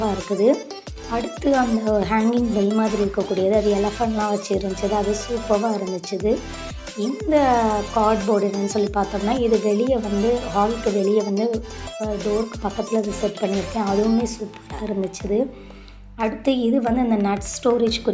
இருக்குது அடுத்து அந்த ஹேங்கிங் பெல் மாதிரி இருக்கக்கூடியது அது எலஃபண்ட்லாம் வச்சு இருந்துச்சு அது சூப்பராக இருந்துச்சு இந்த கார்ட்போர்டு என்னன்னு சொல்லி பார்த்தோம்னா இது வெளியே வந்து ஹாலுக்கு வெளியே வந்து டோருக்கு பக்கத்தில் இது செட் பண்ணியிருக்கேன் அதுவுமே சூப்பராக இருந்துச்சு அடுத்து இது வந்து இந்த நட் ஸ்டோரேஜ்க்குரிய